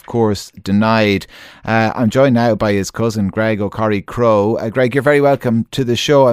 course, denied. Uh, I'm joined now by his cousin, Greg O'Corry-Crowe. Uh, Greg, you're very welcome to the show.